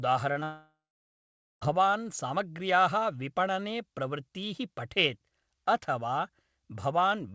उदाहरणार्थंम्, भवान् सामग्र्याः विपणने प्रवृत्तीः पठेत् अथ वा भवान्